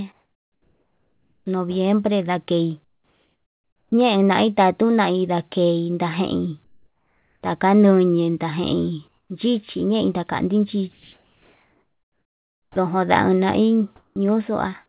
noviembre ndakei ñenai tatuna ndakei ndajei ndaka nuñe nakei yichinei ndakandi, chichi ndojo na ndai nduxua.